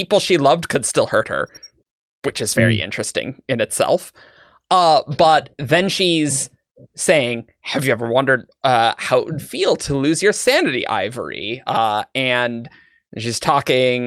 people she loved could still hurt her which is very mm. interesting in itself. Uh, but then she's saying, "Have you ever wondered uh, how it would feel to lose your sanity, Ivory?" Uh, and she's talking